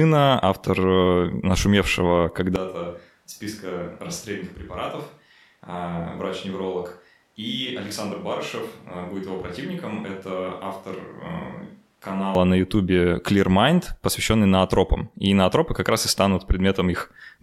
автор э, нашумевшего когда-то списка расстрельных препаратов, а, врач-невролог. И Александр Барышев э, будет его противником. Это автор э, канала на ютубе Clear Mind, посвященный наотропам. И наотропы как раз и станут предметом их